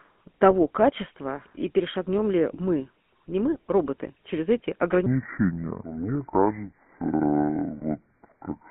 того качества и перешагнем ли мы не мы, роботы, через эти ограничения. Мне кажется, вот как